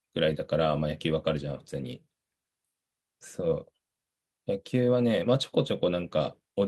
ぐらいだから、まあ野球わかるじゃん、普通に。そう。野球はね、まあちょこちょこなんか、お